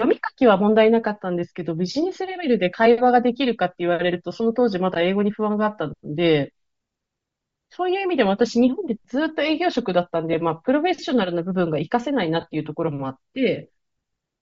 み書きは問題なかったんですけど、ビジネスレベルで会話ができるかって言われると、その当時まだ英語に不安があったので、そういう意味でも私日本でずっと営業職だったんで、まあプロフェッショナルな部分が活かせないなっていうところもあって、